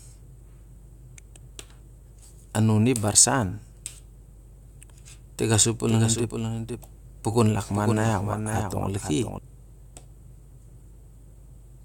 anuni ep barsan tingasup lon i apukun lakman na a warai liki,